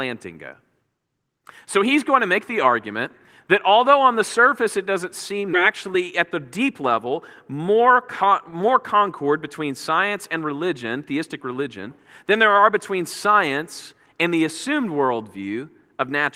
Plantinga. So he's going to make the argument that although on the surface it doesn't seem actually, at the deep level, more, con- more concord between science and religion, theistic religion, than there are between science and the assumed worldview of